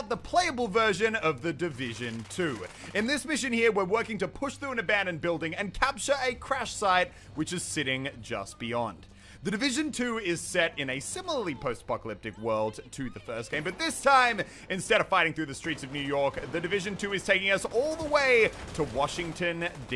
the playable version of The Division 2. In this mission here, we're working to push through an abandoned building and capture a crash site which is sitting just beyond. The Division 2 is set in a similarly post-apocalyptic world to the first game, but this time, instead of fighting through the streets of New York, The Division 2 is taking us all the way to Washington,